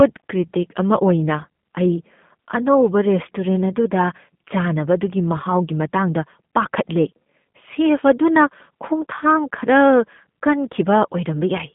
Critic ꯑꯃ ꯑꯣꯏꯅ, ꯑꯩ ꯑꯅꯧꯕ ꯔꯦꯁꯇꯣꯔꯦꯟꯠ ꯑꯗꯨꯗ ꯆꯥꯅꯕ ꯑꯗꯨꯒꯤ ꯃꯍꯥꯎꯒꯤ ꯃꯇꯥꯡꯗ ꯄꯥꯈꯠꯂꯦ꯫ ꯁꯦꯐ ꯑꯗꯨꯅ ꯈꯣꯡꯊꯥꯡ ꯈꯔ ꯀꯟꯈꯤꯕ ꯑꯣꯏꯔꯝꯕ ꯌꯥꯏ꯫